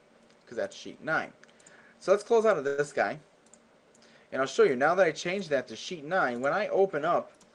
Because that's sheet 9. So let's close out of this guy. And I'll show you, now that I changed that to sheet 9, when I open up